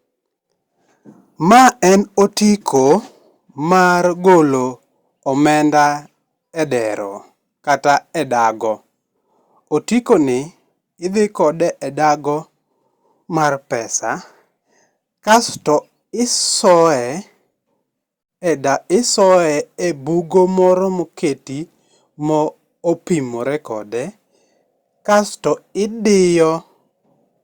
Ma en otiko mar golo omenda e dero kata e dago. Otikoni idhi kode e dago mar pesa, kasto isoye e isoye e bugo moro moketi mo opimore kode, kasto idiyo,